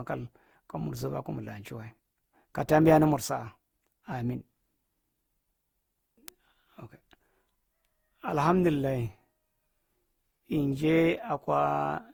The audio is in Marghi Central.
kkumur zubu kumur la nchuhae kataambiyaa namur sa’a amin. Alahamdillai injai akwa